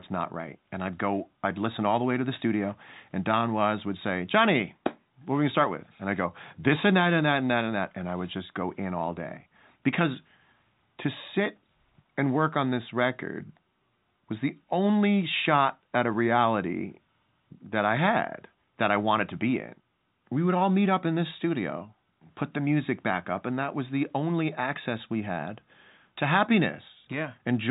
not right. And I'd go, I'd listen all the way to the studio, and Don Was would say, Johnny, what are we gonna start with? And I go, this and that and that and that and that. And I would just go in all day. Because to sit and work on this record was the only shot at a reality that I had that I wanted to be in. We would all meet up in this studio, put the music back up, and that was the only access we had to happiness yeah. and